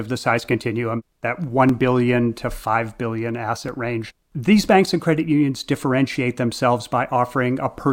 of the size continuum, that 1 billion to 5 billion asset range. These banks and credit unions differentiate themselves by offering a